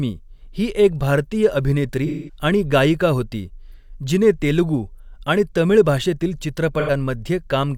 ही एक भारतीय अभिनेत्री आणि गायिका होती, जिने तेलुगू आणि तमिळ भाषेतील चित्रपटांमध्ये काम